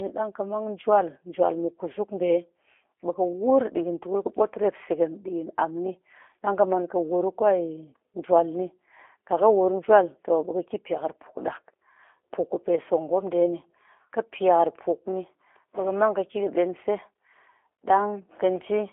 ni, ɗang kɨ mang chwall chwal mɨ kusuk ɗee ɓeɛ kɪ wur dɨkɨn tukul kɨ ɓot rep seggem ɗiikɨn amm ni ɗang kɨmang kɨ wur rep kwe chwal ni kat kɨ wur chwal to ɓe kɨki pikar puk ni ɗak. Puk ku pe sogom ɗee ni kɨ pikar puk ni ɓee kɨmang kɨ ki kɨ ɗeense ɗang kɨ nji,